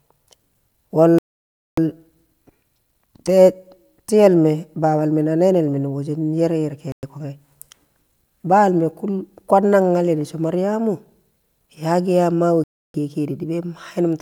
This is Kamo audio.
wal te- tiyelme baba me na nenel me nubu she yer ye yer keedu kwanghu bal me kwad nag nyal ye so maryamu yaa ke ya maa keyekin di yang maa